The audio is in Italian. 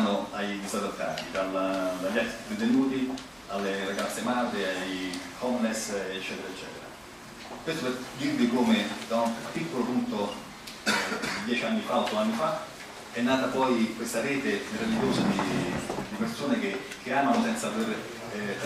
mano ai disadattati, dalla, dagli ex detenuti alle ragazze madri, ai homeless, eccetera, eccetera. Questo per dirvi come da un piccolo punto, eh, dieci anni fa, otto anni fa, è nata poi questa rete meravigliosa di, di persone che, che, amano senza aver, eh,